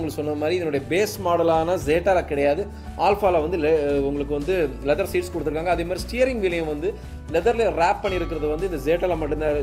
உங்களுக்கு சொன்ன மாதிரி இதனுடைய பேஸ் மாடலான ஜேட்டாவில் கிடையாது ஆல்ஃபாவில் வந்து உங்களுக்கு வந்து லெதர் சீட்ஸ் கொடுத்துருக்காங்க அதே மாதிரி ஸ்டியரிங் விலையும் வந்து லெதரில் ரேப் பண்ணியிருக்கிறது வந்து இந்த ஜேட்டாவில் மட்டும்தான்